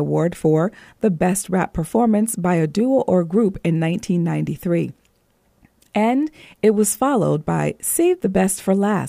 Award for the Best Rap Performance by a Duo or Group in 1993. And it was followed by Save the Best for Last